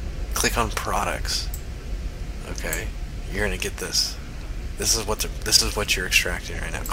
click on products Okay, you're gonna get this. This is what this is what you're extracting right now.